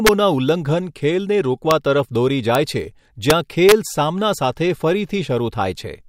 નિયમોના ઉલ્લંઘન ખેલને રોકવા તરફ દોરી જાય છે જ્યાં ખેલ સામના સાથે ફરીથી શરૂ થાય છે.